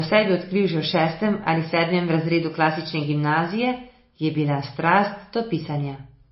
v sebi odkril že v šestem ali sedmem razredu klasične gimnazije, je bila strast do pisanja.